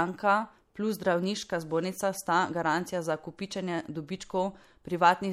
stranka plus Zdravniška zbornica sta garancija za kopičenje dobičkov privatnih